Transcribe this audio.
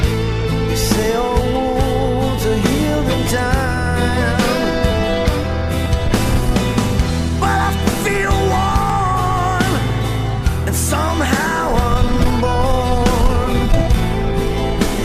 somehow